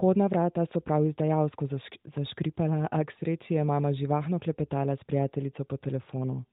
Vhodna vrata so prav izdajalsko zaškripala, a k sreči je mama živahno klepetala s prijateljico po telefonu.